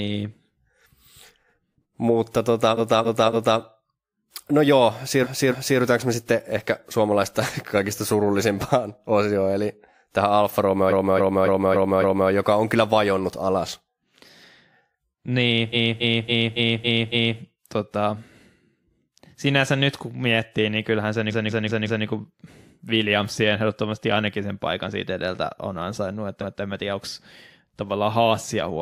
Niin. Mutta tota, no joo, siirrytäänkö me sitten ehkä suomalaista kaikista surullisimpaan osioon, eli tähän Alfa Romeo, joka on kyllä vajonnut alas. Niin, tota, sinänsä nyt kun miettii, niin kyllähän se niin kuin Williamsien ehdottomasti ainakin sen paikan siitä edeltä on ansainnut, että en mä tiedä, onko tavallaan Haassia